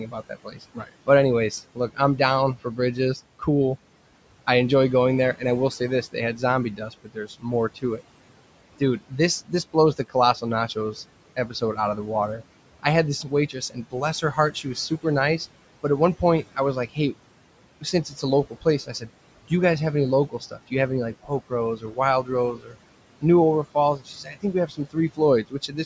about that place right but anyways look I'm down for bridges cool I enjoy going there, and I will say this: they had zombie dust, but there's more to it, dude. This this blows the colossal nachos episode out of the water. I had this waitress, and bless her heart, she was super nice. But at one point, I was like, "Hey, since it's a local place, I said, do you guys have any local stuff? Do you have any like poke rose or wild rose or New Oberpfalz?" And she said, "I think we have some Three Floyds, which at this